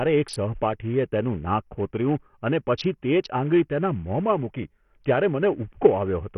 જ્યારે એક સહપાઠીએ તેનું નાક ખોતર્યું અને પછી તે જ આંગળી તેના મોંમાં મૂકી ત્યારે મને ઉબકો આવ્યો હતો.